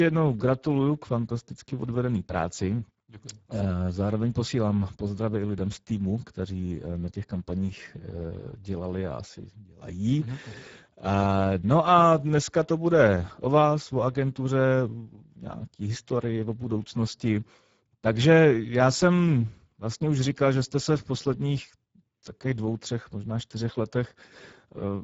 jednou gratuluju k fantasticky odvedené práci. Děkuji. Eh, zároveň posílám pozdravy lidem z týmu, kteří eh, na těch kampaních eh, dělali a asi dělají. Mhm, mhm. No a dneska to bude o vás, o agentuře, nějaký historii, o budoucnosti. Takže já jsem vlastně už říkal, že jste se v posledních takových dvou, třech, možná čtyřech letech